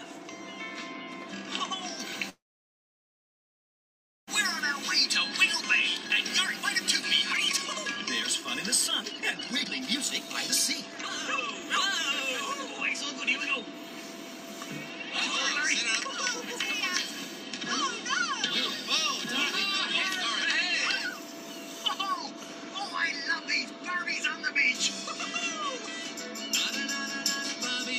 Oh, we're on our way to Wiggle Bay, and you're invited to me, hearties. There's fun in the sun and wiggling music.